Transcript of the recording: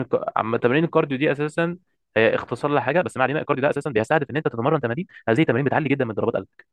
الك... عم تمارين الكارديو دي اساسا هي اختصار لحاجه بس ما علينا الكارديو ده اساسا بيستهدف ان انت تتمرن تمارين هذه التمارين بتعلي جدا من ضربات قلب